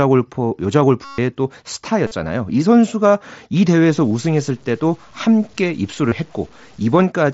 골프 여자 골프계의 또 스타였잖아요. 이 선수가 이 대회에서 우승했을 때도 함께 입수를 했고 이번까지